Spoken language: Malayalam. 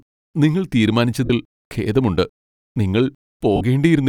നിങ്ങൾ തീരുമാനിച്ചതിൽ ഖേദമുണ്ട്. നിങ്ങൾ പോകേണ്ടിയിരുന്നില്ല.